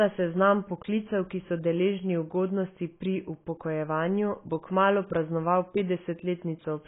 seznam poklicev, ki so deležni ugodnosti pri upokojevanju, bo kmalu praznoval petdesetletnico